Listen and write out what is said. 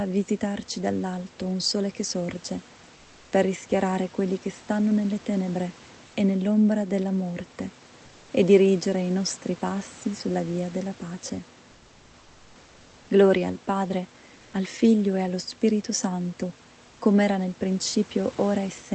a visitarci dall'alto un sole che sorge, per rischiarare quelli che stanno nelle tenebre e nell'ombra della morte, e dirigere i nostri passi sulla via della pace. Gloria al Padre, al Figlio e allo Spirito Santo, come era nel principio, ora e